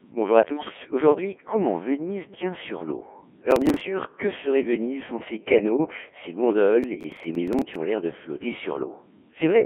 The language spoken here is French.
Bonjour à tous. Aujourd'hui, comment Venise tient sur l'eau Alors bien sûr, que serait Venise sans ses canaux, ses gondoles et ses maisons qui ont l'air de flotter sur l'eau C'est vrai,